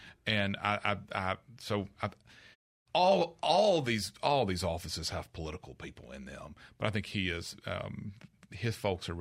and I I, I so I all all these all these offices have political people in them, but I think he is um, his folks are